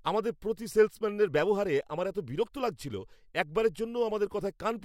আমাদের প্রতি সেলসম্যানদের ব্যবহারে আমার এত বিরক্ত লাগছিল! একবারের জন্যও আমাদের কথায় কান